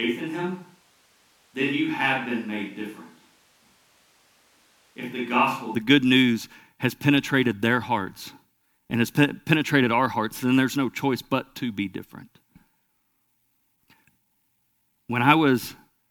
faith in him, then you have been made different. If the gospel, the good news, has penetrated their hearts and has pe- penetrated our hearts, then there's no choice but to be different when I was